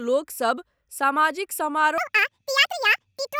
लोकसब सामाजिक समारोह आ तियात्र या टीट्रोक